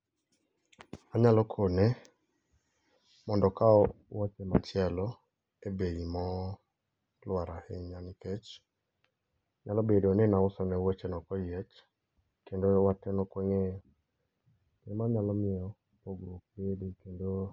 Anyalo kone, mondo okaw wuoche machielo, e bei molwar ahinya nikech, nyalo bedo ni nauso ne wuoche no koyiech, kendo wach no okwangéyo, emanyalo miyo pogruok bede. Kendo